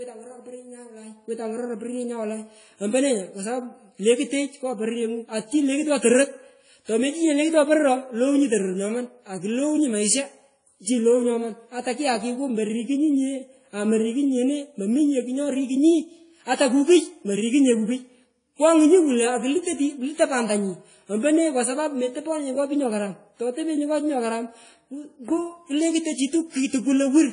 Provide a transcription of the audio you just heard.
wetan ngorokoi pororyenyu wolai wetan nyorokoi pororyenyan wolai omponenya kwa sapapu llekutech ngo poror pororyengu achinyi lekut ngo torot tomechinyinye lekut ngo poror ooh low nyi tororot nyoman akulow nyi maisha chinyi low nyoman ata kyakiku morikunyinye amorikunyinye ne mominye kugh nyorikungi ata kukui morikunyinye kukui kwongunyi kule alut oti lutoi pantenyi kwa sapapu ombone metopenyinye ngo pich nyokaram totopenyi ngo pich nyokaram po kulekutochitu pit tukul lowur.